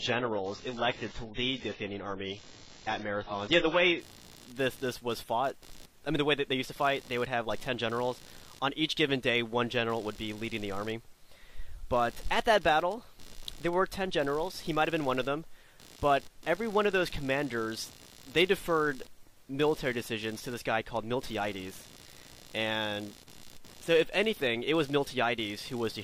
generals elected to lead the Athenian army at marathons. Yeah, the way this this was fought I mean, the way that they used to fight, they would have like 10 generals. On each given day, one general would be leading the army. But at that battle, there were 10 generals. He might have been one of them. But every one of those commanders, they deferred military decisions to this guy called Miltiades. And so, if anything, it was Miltiades who was the